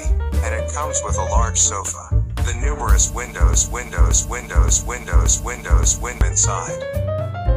and it comes with a large sofa. The numerous windows inside.